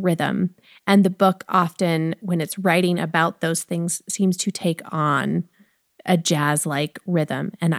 rhythm. And the book often, when it's writing about those things, seems to take on a jazz like rhythm. And